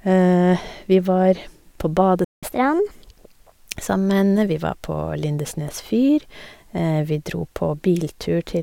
Vi var på badestrand sammen med henne, vi var på Lindesnes fyr, vi dro på biltur til